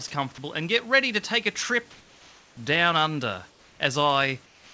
comfortable, and get ready to take a trip down under as I